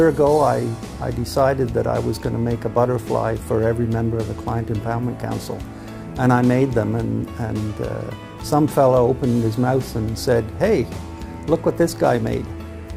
ago, I, I decided that I was going to make a butterfly for every member of the Client Empowerment Council. And I made them, and, and uh, some fellow opened his mouth and said, hey, look what this guy made.